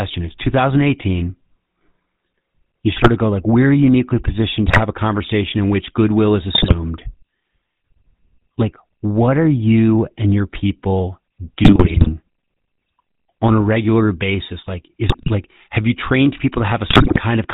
question is 2018, you sort of go like, we're uniquely positioned to have a conversation in which goodwill is assumed. Like, what are you and your people doing on a regular basis like is like have you trained people to have a certain kind of